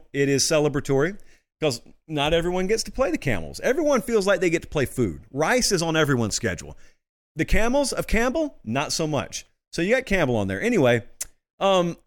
it is celebratory because not everyone gets to play the Camels. Everyone feels like they get to play food. Rice is on everyone's schedule. The camels of Campbell, not so much. So you got Campbell on there. Anyway, um,